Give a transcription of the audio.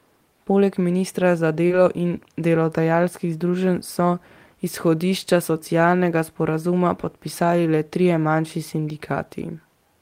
Poleg ministra za delo in delodajalskih združenj so izhodišča socialnega sporazuma podpisali le trije manjši sindikati.